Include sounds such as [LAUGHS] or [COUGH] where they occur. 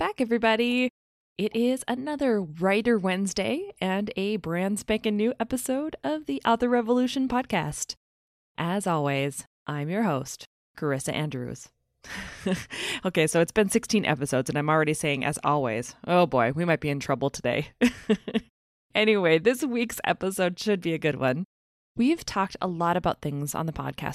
back, everybody. It is another Writer Wednesday and a brand spanking new episode of the Author Revolution podcast. As always, I'm your host, Carissa Andrews. [LAUGHS] okay, so it's been 16 episodes, and I'm already saying, as always, oh boy, we might be in trouble today. [LAUGHS] anyway, this week's episode should be a good one. We've talked a lot about things on the podcast